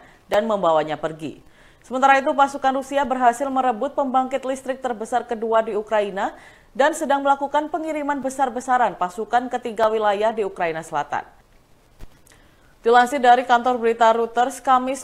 dan membawanya pergi. Sementara itu, pasukan Rusia berhasil merebut pembangkit listrik terbesar kedua di Ukraina dan sedang melakukan pengiriman besar-besaran pasukan ke tiga wilayah di Ukraina Selatan. Dilansir dari kantor berita Reuters, Kamis